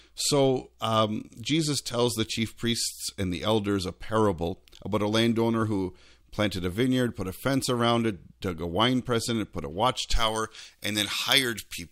So, um, Jesus tells the chief priests and the elders a parable about a landowner who planted a vineyard, put a fence around it, dug a wine press in it, put a watchtower, and then hired